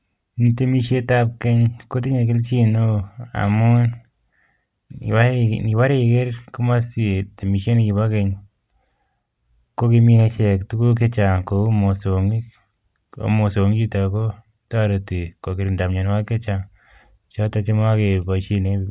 Temeshet ab Keny kotinye keljin neo en amu ngiker temeshet ab Keny kotinye